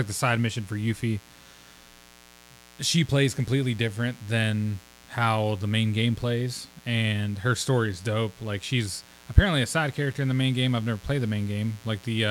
like the side mission for Yuffie she plays completely different than how the main game plays and her story is dope like she's apparently a side character in the main game i've never played the main game like the